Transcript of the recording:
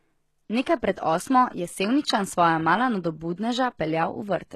Nekaj pred osmo je Sevničan svoja mala nadobudneža peljal v vrtec.